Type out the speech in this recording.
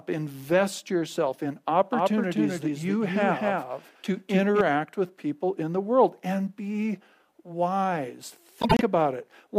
Invest yourself in opportunities that you have to interact with people in the world and be wise. Think about it.